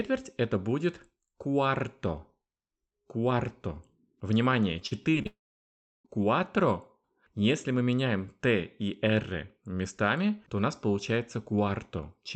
четверть это будет кварто. Кварто. Внимание, 4 куатро, если мы меняем Т и р местами, то у нас получается кварто,